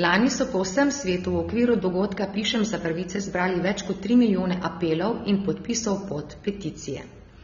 Lani so po vsem svetu v okviru dogodka Pišem za pravice zbrali več kot tri milijone apelov in podpisov pod peticije.